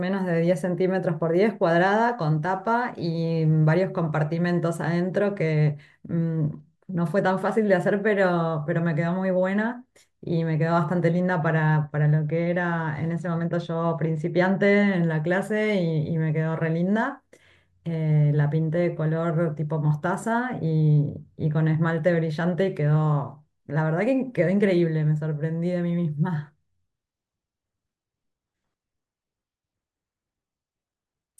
menos de 10 centímetros por 10 cuadrada, con tapa y mm, varios compartimentos adentro que mm, no fue tan fácil de hacer, pero, pero me quedó muy buena y me quedó bastante linda para, para lo que era en ese momento yo principiante en la clase y, y me quedó re linda. Eh, la pinté de color tipo mostaza y, y con esmalte brillante y quedó, la verdad que quedó increíble, me sorprendí de mí misma.